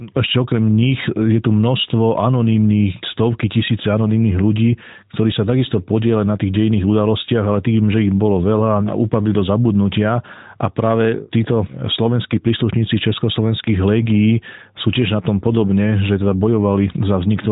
ešte okrem nich je tu množstvo anonymných, stovky tisíce anonimných ľudí, ktorí sa takisto podielali na tých dejinných udalostiach, ale tým, že ich bolo veľa a upadli do zabudnutia a práve títo slovenskí príslušníci československých legií sú tiež na tom podobne, že teda bojovali za vznik toho